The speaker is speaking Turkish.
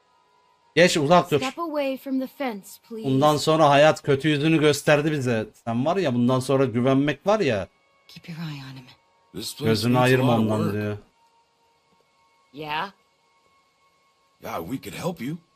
Geç uzak dur. Bundan sonra hayat kötü yüzünü gösterdi bize. Sen var ya bundan sonra güvenmek var ya. Gözünü needs a diyor. Yeah? Yeah, we could help you.